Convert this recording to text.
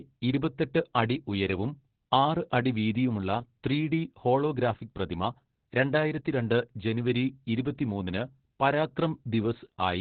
ഇരുപത്തെട്ട് അടി ഉയരവും ആറ് അടി വീതിയുമുള്ള ത്രീഡി ഹോളോഗ്രാഫിക് പ്രതിമ, രണ്ടായിരത്തിരണ്ട് ജനുവരി ഇരുപത്തിമൂന്നിന് പരാക്രം ദിവസ് ആയി